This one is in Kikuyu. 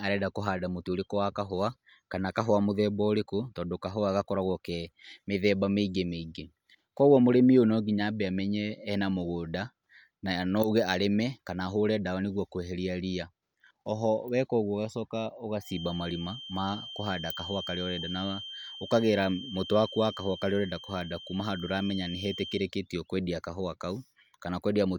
arenda kũhanda mũtĩ ũrĩkũ wa kahũa, kana kahũa mũthemba ũrĩkũ , tondũ kahũa gakoragwo ke mĩthemba mĩingĩ mĩingĩ, kũgwo mũrĩmi ũyũ no nginya ambe amenye ena mũgũnda, na no auge arĩme kana ahũre ndawa nĩgwo kweheria ria , oho weka ũgwo ũgacoka ũgacimba marima ma kũhanda kahũa karĩa ũrenda , na ũkagĩra mũtĩ waku wa kahũa karĩa ũrenda kũhanda kuma handũ ũramenya nĩ hetĩkĩrĩkĩtio kwendio kahũa kau, kana kwendia mũtĩ